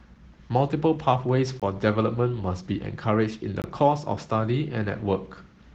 multiple pathways for development must be encouraged in the course of study and at work